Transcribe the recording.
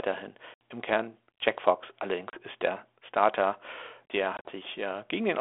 weiterhin im Kern. Jack Fox allerdings ist der Starter. Der hat sich äh, gegen den